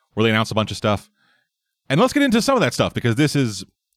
where they announced a bunch of stuff. And let's get into some of that stuff because this is